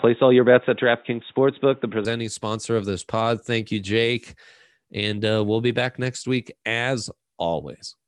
place all your bets at DraftKings Sportsbook, the presenting sponsor of this pod. Thank you, Jake. And uh, we'll be back next week. As always,